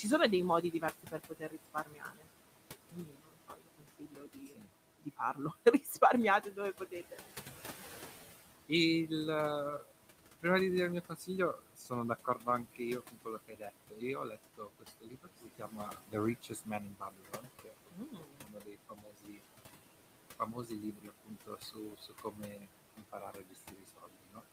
Ci sono dei modi diversi per poter risparmiare. Quindi non lo so, io consiglio di sì di farlo, risparmiate dove potete. Il, prima di dire il mio consiglio, sono d'accordo anche io con quello che hai detto. Io ho letto questo libro che si chiama The Richest Man in Babylon, che è proprio mm. uno dei famosi, famosi libri appunto su, su, come imparare a gestire i soldi, no?